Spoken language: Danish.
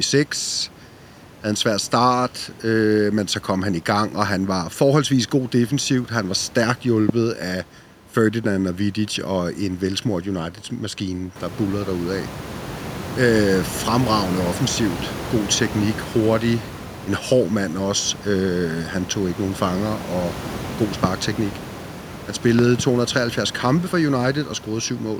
6, havde en svær start, øh, men så kom han i gang, og han var forholdsvis god defensivt. Han var stærkt hjulpet af Ferdinand og Vidic og en velsmurt United-maskine, der bullerede derudad. Øh, fremragende offensivt, god teknik, hurtig, en hård mand også. Øh, han tog ikke nogen fanger, og en god sparkteknik. Han spillede 273 kampe for United og scorede syv mål.